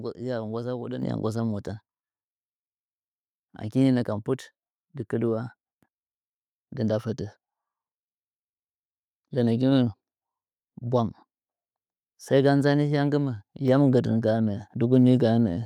hɨya nggwa sa hoɗɚn hɨya nggwasa motan aki ninɚkam put dɨkɨdɨwa nggɨ nda fɚtɚ lɚnɚgɨunɚ ngɚ ɓwang sai ga nzani hɨya nggɨmɚ yam gɚ dɨn gaa nɚɚ dɨgu ni gaa